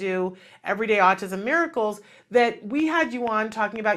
do, Everyday Autism Miracles, that we had you on talking about